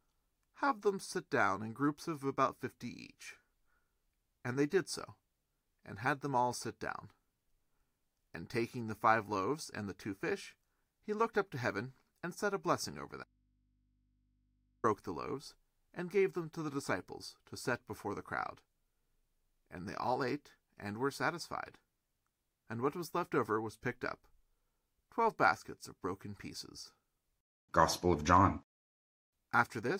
Have them sit down in groups of about fifty each. And they did so, and had them all sit down. And taking the five loaves and the two fish, he looked up to heaven and said a blessing over them. broke the loaves and gave them to the disciples to set before the crowd. And they all ate and were satisfied. And what was left over was picked up twelve baskets of broken pieces. Gospel of John. After